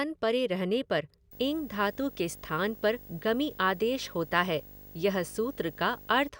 सन् परे रहने पर इङ् धातु के स्थान पर गमि आदेश होता है, यह सूत्र का अर्थ